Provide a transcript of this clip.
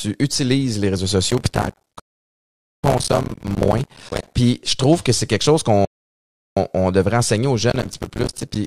tu, utilises les réseaux sociaux puis consomme moins. Puis je trouve que c'est quelque chose qu'on devrait enseigner aux jeunes un petit peu plus. Puis,